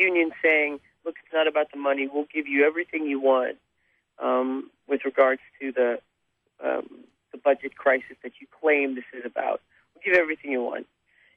unions saying, "Look, it's not about the money. We'll give you everything you want um, with regards to the um, the budget crisis that you claim this is about. We'll give everything you want,